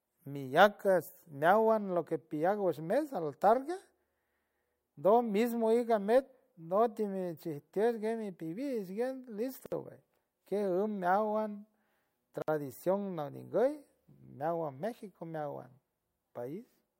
miyaca es meawan lo que piyac nguesh mesa alotarguej do mismo ik ajmet no timi chimish tijtier ngue mipibish guien bien listo vaya quien meawan tradición najnin guey meawan mexico meawan país.